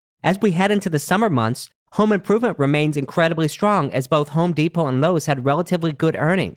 As we head into the summer months, home improvement remains incredibly strong as both Home Depot and Lowe's had relatively good earnings.